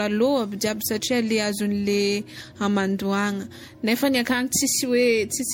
lo aby jiaby satria le azonle hamandoagna nefany ankagny tsisy hoe tsisy